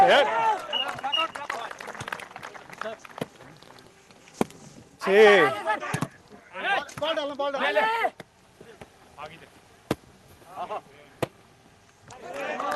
छः बॉल डालना बॉल डालना आगे देख